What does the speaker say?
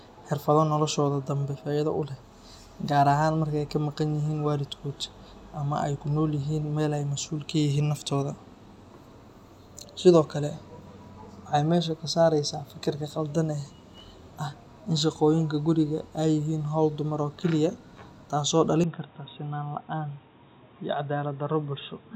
xirfado noloshooda danbe faa'iido u leh, gaar ahaan marka ay ka maqan yihiin waalidkood ama ay ku noolyihiin meel ay mas’uul ka yihiin naftooda. Sidoo kale, waxay meesha ka saaraysaa fikirka khaldan ee ah in shaqooyinka guriga ay yihiin hawl dumar oo kaliya, taas oo dhalin karta sinnaan la’aan iyo cadaalad darro bulsho.